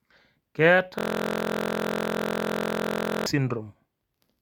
keetai syndrome .